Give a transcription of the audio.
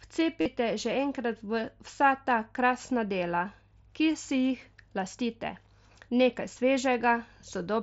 Vcepite že enkrat v vsa ta krasna dela, ki si jih lastite, nekaj svežega,